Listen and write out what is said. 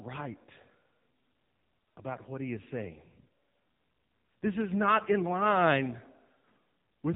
right about what he is saying. This is not in line with